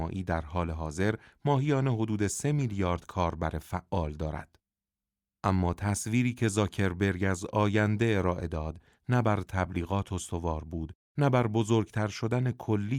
در حال حاضر ماهیانه حدود 3 میلیارد کاربر فعال دارد. اما تصویری که زاکربرگ از آینده ارائه داد نه بر تبلیغات استوار بود نه بر بزرگتر شدن کلی